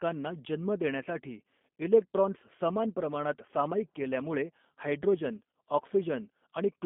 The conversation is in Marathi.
घटकांना जन्म देण्यासाठी इलेक्ट्रॉन्स समान प्रमाणात सामायिक केल्यामुळे हायड्रोजन ऑक्सिजन आणि